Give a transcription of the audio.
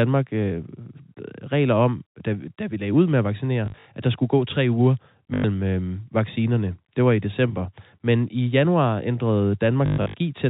Danmark øh, regler om, da, vi lagde ud med at vaccinere, at der skulle gå tre uger mellem vaccinerne. Det var i december. Men i januar ændrede Danmarks strategi til,